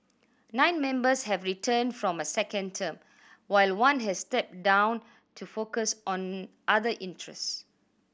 nine members have returned from a second term while one has stepped down to focus on other interests